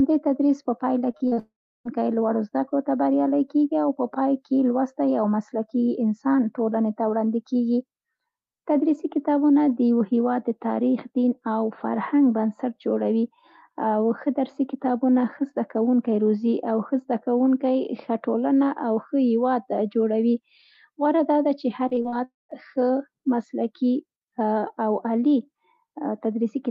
همدې تدریس په پایله کې یوه کوونکی لوړو زده کړو ته بریالی کېږي او په پای کې لوستی او مسلکي انسان تولنې ته وړاندې کيږي .تدریسي کتابونه د یوه هېواد د تاریخ، دین او فرهنګ بنسټ جوړوي او ښه درسي کتابونه، ښه زده کوونکی روزي او ښه زده کوونکی ښه ټولنه او ښه هېواد جوړوي. غوره دا ده چې هر هیواد ښه، مسلکي او عالي تدریسي